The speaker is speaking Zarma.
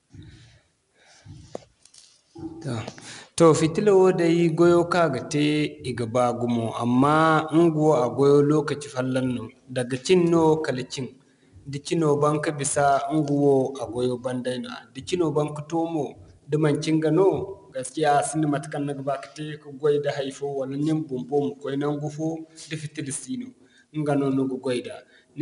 Toh fitilla wo day, gwayo kaŋ a ga te i ga baa gumo amma ɲgawo a gwayo lokaci fallaŋ no. Daga cin no kala cin da cino baŋ ka bisa ɲgawo a gwayo ban day nooya. Da cino baŋ ka to mo da manci ɲga no, gaskiya a sinda matekaŋ ni ga ba ka te ka goy da hay'fo wala nin bumbo ma koy naŋgu fo da fitilla sino. Ɲga no ni ga goy da ni